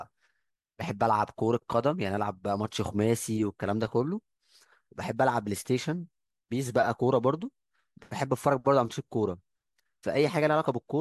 بحب العب كوره قدم يعني العب بقى ماتش خماسي والكلام ده كله بحب العب بلاي ستيشن بيس بقى كوره برضو بحب اتفرج برضو على ماتشات كوره فاي حاجه لها علاقه بالكوره